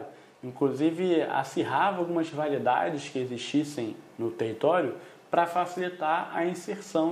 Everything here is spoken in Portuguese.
inclusive acirrava algumas rivalidades que existissem no território para facilitar a inserção